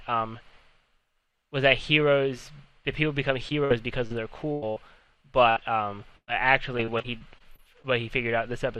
um was that heroes the people become heroes because they're cool, but um but actually what he what he figured out this